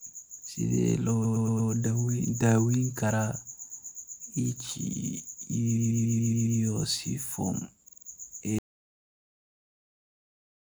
Sidee loo daweyn karaa ichthyosiform